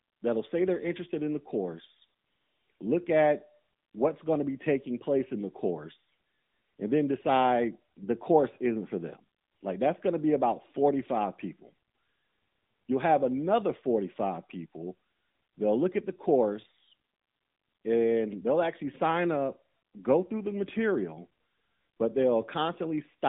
that'll say they're interested in the course, look at what's going to be taking place in the course, and then decide the course isn't for them. Like that's going to be about 45 people. You'll have another 45 people. They'll look at the course and they'll actually sign up, go through the material, but they'll constantly stop